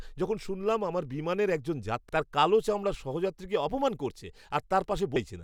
যখন শুনলাম আমার বিমানের একজন যাত্রী তার কালো চামড়ার সহযাত্রীকে অপমান করছে আর তার পাশে চাইছে